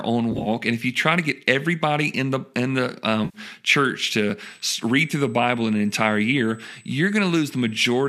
own walk. And if you try to get everybody in the in the um, church to read through the Bible in an entire year, you're going to lose the majority